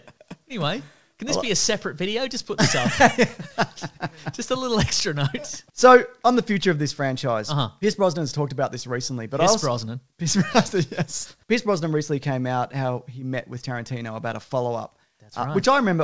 Anyway, can this be a separate video? Just put this up. Just a little extra note. So, on the future of this franchise, uh-huh. Pierce talked about this recently, but Pierce also, Brosnan. Pierce Brosnan, yes. Pierce Brosnan recently came out how he met with Tarantino about a follow up uh, which I remember